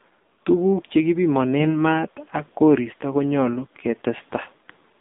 Tuguk che kipimonen maat ak koriisto konyolu ketesta.